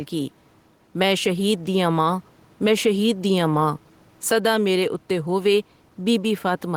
کی میں شہید دی آں ماں، میں شہید دی آں ماں سدا میرے اُتّے ہووے بی بی فاطمہ